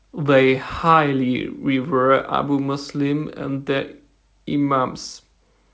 They highly revere Abu Muslim and their imams.